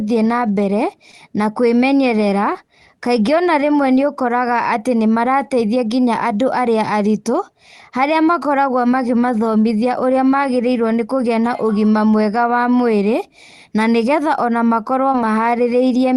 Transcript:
gũthiĩ na mbere na kwĩmenyerera kaingĩ ona rĩmwe nĩũkoraga atĩ nĩmarateithia ngĩnya andũ arĩa aritũ, harĩa makoragwo magĩmathomithia ũrĩa magĩrĩirwo nĩ kũgĩa na ũgima mwega wa mwĩrĩ, na nĩ getha ona makorwo maharĩrĩirie